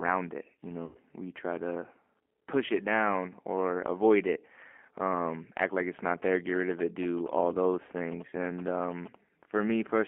around it. You know, we try to push it down or avoid it, um, act like it's not there, get rid of it, do all those things. And um, for me personally,